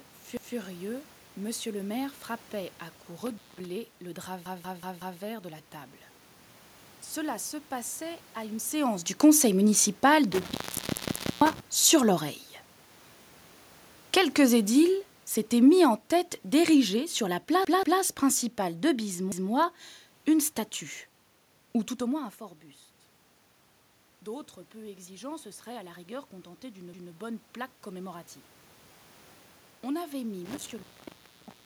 furieux, monsieur le maire frappait à coups redoublés le drap vert de la table. Cela se passait à une séance du conseil municipal de sur l'oreille. Quelques édiles s'étaient mis en tête d'ériger sur la place principale de Bismois une statue ou tout au moins un fort buste. D'autres, peu exigeants, se seraient à la rigueur contentés d'une bonne plaque commémorative. On avait mis de